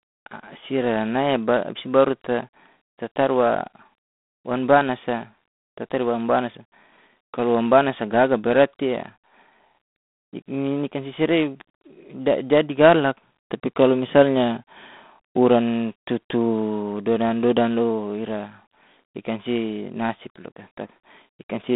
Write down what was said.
Asi ira nai baru tatarua wan banasa kalu ambana sagaga berarti inikan sisirei jadi galak tapi kalu misalnya uran tutu dodan-dodanlu ira i'kan si nasibloka i'kan si